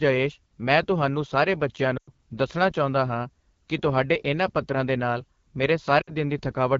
ਜਯੇਸ਼ ਮੈਂ ਤੁਹਾਨੂੰ ਸਾਰੇ ਬੱਚਿਆਂ ਨੂੰ ਦੱਸਣਾ ਚਾਹੁੰਦਾ ਹਾਂ ਕਿ ਤੁਹਾਡੇ ਇਨ੍ਹਾਂ ਪੱਤਰ੍ਹਾਂ ਦੇ ਨਾਲ ਮੇਰੀ ਸਾਰੇ ਦਿਨ ਦੀ ਥਕਾਵਟ